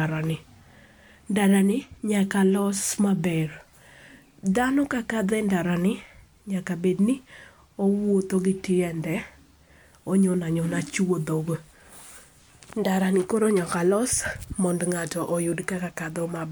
ndarani. Ndarani nyaka los maber, dhano kakadho e ndarani, nyaka bedni owuotho gi tiende. Onyono anyona chuodhogo. Ndarani koro nyaka los, mondo ng'ato oyud kaka kadho